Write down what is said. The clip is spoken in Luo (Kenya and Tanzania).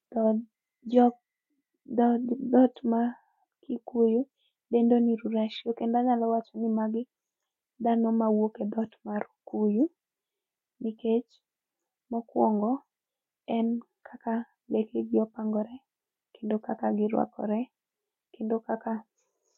dho jo dho dhot makikuyu dendo ni ruracio, kendo anyalo wacho ni magi dhano mawuok e dhot mar okuyu, nikech mokwongo en kaka lekegi opangore kendo kaka girwakore kendo kaka